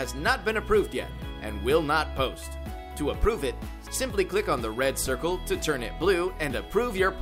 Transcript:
has not been approved yet and will not post. To approve it, simply click on the red circle to turn it blue and approve your